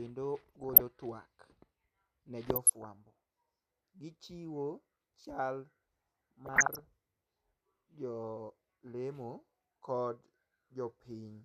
kendo golo twak ne jofwambo. Gichiwo chal mar jolemo kod jopiny